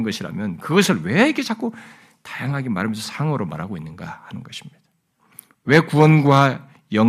것이라면 그것을 왜 이렇게 자꾸 다양하게 말하면서 상으로 말하고 있는가 하는 것입니다. 왜 구원과